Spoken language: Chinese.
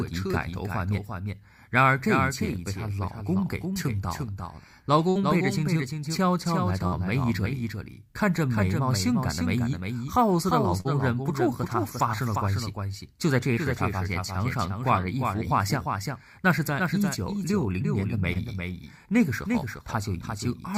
会彻底改头换面。”然而这一切被她老公给听到了。老公背着青青，悄悄来到梅姨这里，看着美貌性感的梅姨，好色的老公忍不住和她发生了关系。就在这时，他发现墙上挂着一幅画像，那是在一九六零年的梅姨。那个时候他就已经二